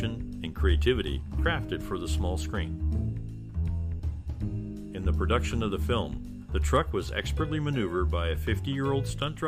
tension and creativity crafted for the small screen in the production of the film, the truck was expertly maneuvered by a 50 year old stunt